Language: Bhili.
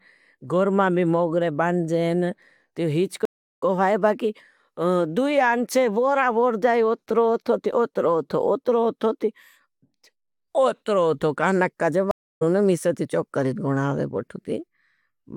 गोरमां भी मोगरे बांद जेन, तो हीचकोन को है, बाकि दुई आंचे वोरा बोड जाए। अत्रो तो कहा, नक्का जे वारून मीसे ती चौक करेंच गुणा आवे बोट्थु ती।